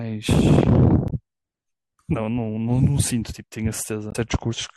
mais. Não, não, não, não sinto, tipo, tinha certeza. certos cursos